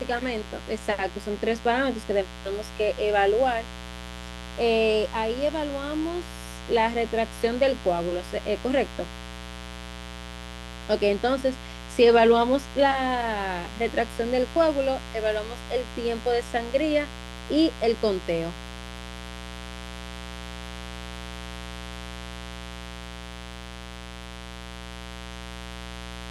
básicamente, exacto, son tres parámetros que tenemos que evaluar. Eh, ahí evaluamos la retracción del coágulo, eh, ¿correcto? Ok, entonces, si evaluamos la retracción del coágulo, evaluamos el tiempo de sangría y el conteo.